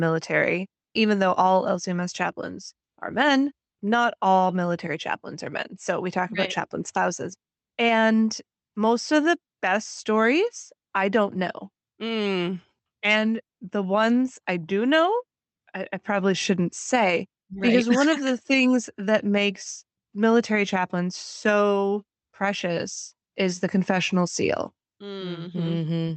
military, even though all LCMS chaplains are men, not all military chaplains are men. So we talk about chaplain spouses. And most of the best stories, I don't know. Mm. And the ones I do know, I, I probably shouldn't say, right. because one of the things that makes military chaplains so precious is the confessional seal. Mm-hmm. Mm-hmm.